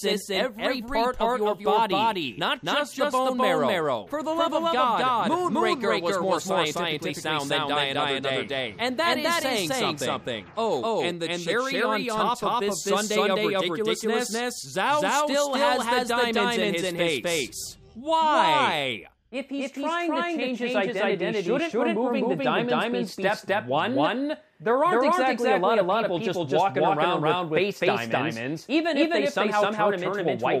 exists in every part of your body, not just the bone marrow. For the love of God, Moonraker was more scientifically sound than Die Another Day. And that is saying something. Oh, and the cherry on top of this Sunday of ridiculousness, Zhao still has the diamonds in his face. Why? If he's trying to change his identity, shouldn't removing the diamonds be step one? There aren't exactly a lot of people just walking around with face diamonds. Even if they somehow turn him into a